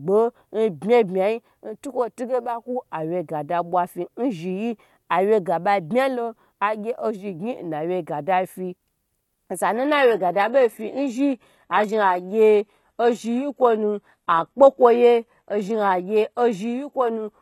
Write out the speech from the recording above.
gvo nbmi bmi yi nukwo tige ba kwa awega gada bwa fi n zhi yi awyga ba bma lo agye ozhi gyn nnawye ga da fi osanu naciye ga da bofi nzhi agye ozhi yi kwo nu akpe kwo ye ozhi agye ozhi yi kwon